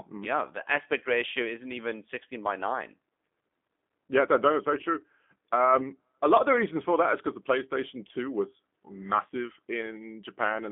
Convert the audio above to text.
Yeah, the aspect ratio isn't even 16 by 9. Yeah, that, that's very true. Um, a lot of the reasons for that is because the PlayStation 2 was massive in Japan and